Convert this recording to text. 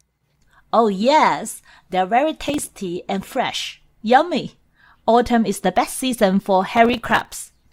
Oh, yes. They're very tasty and fresh. Yummy. Autumn is the best season for hairy crabs.